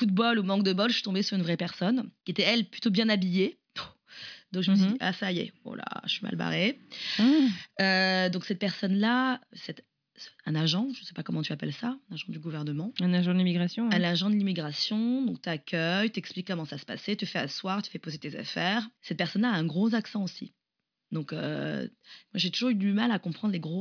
de bol ou manque de bol, je suis tombée sur une vraie personne qui était, elle, plutôt bien habillée. Donc je me suis mhm. dit, ah ça y est, voilà, je suis mal barrée. Ah. Euh, donc cette personne-là, cette un agent, je ne sais pas comment tu appelles ça, un agent du gouvernement. Un agent de l'immigration. Un agent de l'immigration, donc tu expliques comment ça se passait, te fais asseoir, te fais poser tes affaires. Cette personne a un gros accent aussi. Donc, euh, moi, j'ai toujours eu du mal à comprendre les gros